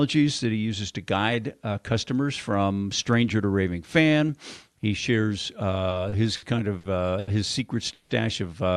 that he uses to guide uh, customers from stranger to raving fan. He shares uh, his kind of uh, his secret stash of uh,